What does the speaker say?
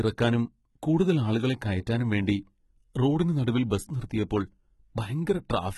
ഇറക്കാനും, കൂടുതൽ ആളുകളെ കയറ്റാനും വേണ്ടി റോഡിന് നടുവിൽ ബസ് നിർത്തിയപ്പോൾ ഭയങ്കര ട്രാഫിക്